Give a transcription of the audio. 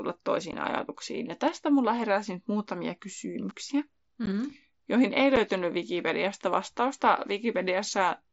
tulla toisiin ajatuksiin. Ja tästä mulla heräsi nyt muutamia kysymyksiä, mm-hmm. joihin ei löytynyt Wikipediasta vastausta. Wikipediassa,